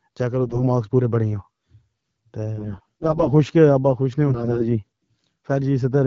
چیک کرو۔ دو مارکس پُورے بڑھے ہیں۔ اب خوش کیوں؟ آپ خوش نہیں ہونا چاہیے۔ پھر جی